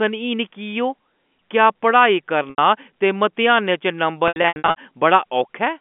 की ओ? क्या पढ़ाई करना ते मतेहानै च नंबर लैना बड़ा औखा ऐ?